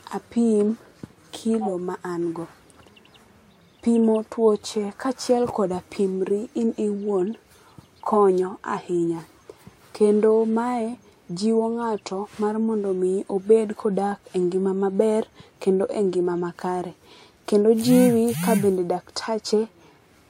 apim kilo ma an go. Pimo tuoche kachiel goda pimri in owuon konyo ahinya. Kendo mae jiwo ng'ato mar mondo mi obed kodak e ngima maber kendo e ngima makare. Kendo jiwi ka bende daktache